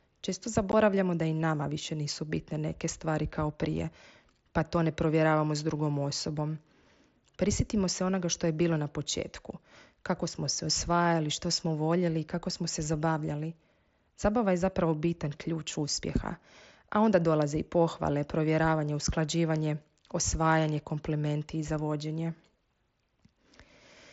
Često zaboravljamo da i nama više nisu bitne neke stvari kao prije, pa to ne provjeravamo s drugom osobom. Prisjetimo se onoga što je bilo na početku. Kako smo se osvajali, što smo voljeli, kako smo se zabavljali. Zabava je zapravo bitan ključ uspjeha. A onda dolaze i pohvale, provjeravanje, usklađivanje, osvajanje, komplementi i zavođenje.